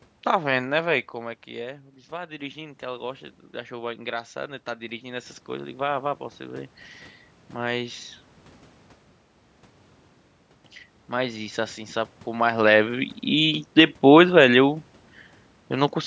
Tá vendo, né, velho, como é que é? Eu disse, vá dirigindo, que ela gosta, achou engraçado, né, tá dirigindo essas coisas. Eu digo, vá, vá, pra você ver. Mas, mas isso, assim, sabe, ficou mais leve. E depois, velho, eu, eu não consegui